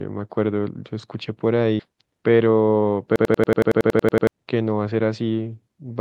yo me acuerdo, yo escuché por ahí, pero, pero que no va a ser así Bad